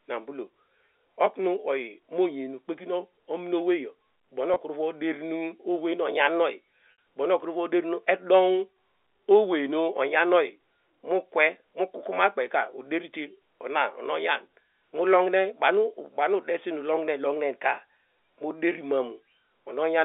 nambulo okru oyi monyen kpekin ominoweyo ubo no okru vo denin owey na onyanoyi bono okru vo derin edown oweyna onganoy mukwe ma ku kumakpeyka oderite ona onanyam mu lohine benu udesin nu ulohinelohire ka moderi. an ononyonoyi